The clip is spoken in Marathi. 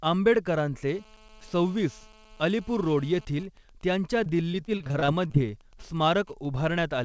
आंबेडकरांचे, सव्हीस, अलीपूर रोड येथील त्यांच्या दिल्लीतील घरामध्ये स्मारक उभारण्यात